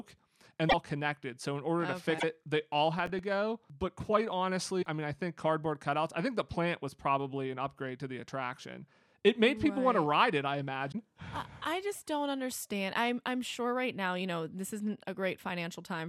and all connected. So in order to okay. fix it, they all had to go. But quite honestly, I mean, I think cardboard cutouts. I think the plant was probably an upgrade to the attraction. It made people right. want to ride it, I imagine. I, I just don't understand. I'm I'm sure right now, you know, this isn't a great financial time